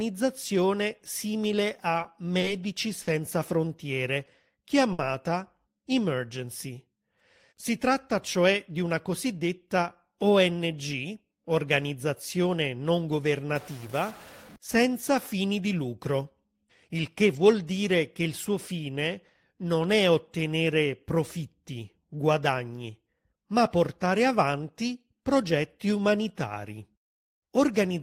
un'organizzazione simile a Medici Senza Frontiere, chiamata Emergency. Si tratta cioè di una cosiddetta ONG, organizzazione non governativa, senza fini di lucro, il che vuol dire che il suo fine non è ottenere profitti guadagni, ma portare avanti progetti umanitari.